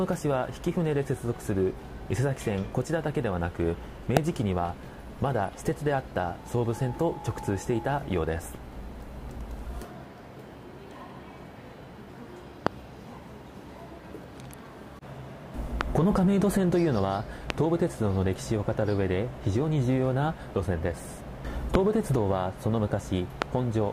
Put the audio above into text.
昔は引き船で接続する伊勢崎線こちらだけではなく明治期にはまだ私鉄であった総武線と直通していたようですこの亀戸線というのは東武鉄道の歴史を語る上で非常に重要な路線です東武鉄道はその昔本所